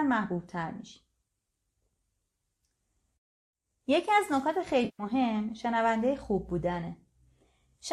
محبوب تر میشیم یکی از نکات خیلی مهم شنونده خوب بودنه